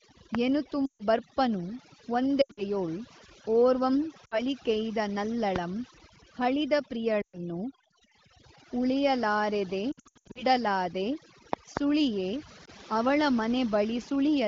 ಎನುತುಂ ಬರ್ಪನು ಒಂದೆಡೆಯೊಳ್ ಒರ್ವಂ ಪೞಕೆಯ್ದ ನಲ್ಲಳಂ ಹಳಿದ ಪ್ರಿಯಳನ್ನು ಉೞಿಯಲಾಱಿದೆ ಬಿಡಲಾದೆ ಸುೞಿಯೆ ಅವಳ ಮನೆ ಬಳಿ ಸುಳಿಯಲು